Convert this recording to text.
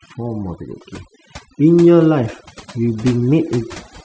four more to go okay in your life we been made in